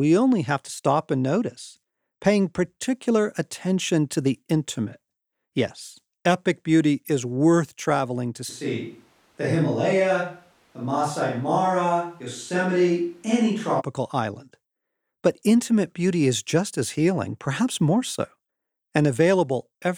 we only have to stop and notice, paying particular attention to the intimate. Yes, epic beauty is worth traveling to see. The Himalaya, the Maasai Mara, Yosemite, any tropical island. But intimate beauty is just as healing, perhaps more so, and available